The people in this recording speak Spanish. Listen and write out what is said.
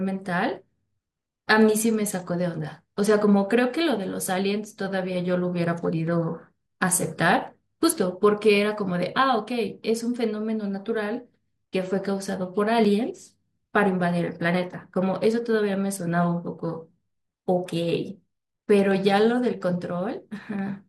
mental, a mí sí me sacó de onda. O sea, como creo que lo de los aliens todavía yo lo hubiera podido aceptar, justo porque era como de, ah, ok, es un fenómeno natural que fue causado por aliens para invadir el planeta. Como eso todavía me sonaba un poco ok, pero ya lo del control, ajá.